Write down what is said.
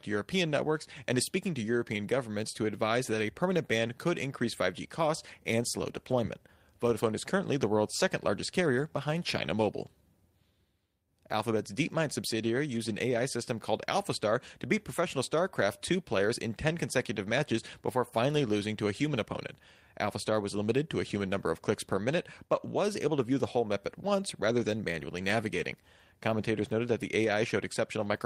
European networks and is speaking to European governments to advise that a permanent ban could increase 5G costs and slow deployment. Vodafone is currently the world's second largest carrier behind China Mobile. Alphabet's DeepMind subsidiary used an AI system called AlphaStar to beat professional StarCraft 2 players in 10 consecutive matches before finally losing to a human opponent. AlphaStar was limited to a human number of clicks per minute, but was able to view the whole map at once rather than manually navigating. Commentators noted that the AI showed exceptional